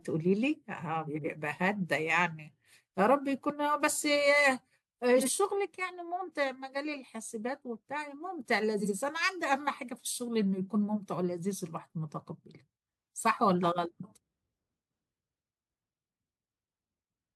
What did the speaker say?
هتقولي لي آه، بيبقى هدى يعني يا رب يكون آه، بس آه، آه، شغلك يعني ممتع مجال الحاسبات وبتاع ممتع لذيذ أنا عندي أهم حاجة في الشغل إنه يكون ممتع ولذيذ الواحد متقبله صح ولا غلط؟